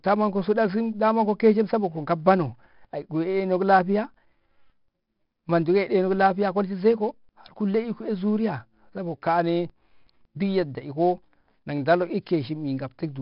daman ita suɗat sabo ka gaf bano Deyi ai lahiya manduye ku ɗeino lahiya a koli zaiko har ku ai zuriya sabot kaa'a ne duk yad iko ni dala i keshi gaf yo